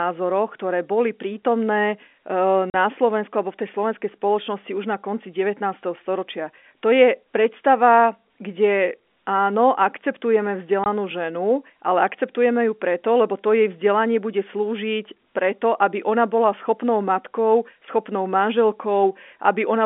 názoroch, ktoré boli prítomné e, na Slovensku alebo v tej slovenskej spoločnosti už na konci 19. storočia. To je predstava, kde áno, akceptujeme vzdelanú ženu, ale akceptujeme ju preto, lebo to jej vzdelanie bude slúžiť preto, aby ona bola schopnou matkou, schopnou manželkou, aby ona